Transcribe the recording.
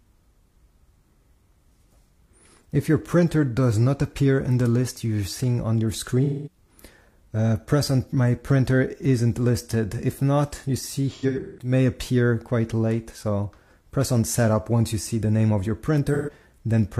If your printer does not appear in the list you're seeing on your screen, uh, press on my printer isn't listed. If not, you see here it may appear quite late, so press on setup once you see the name of your printer, then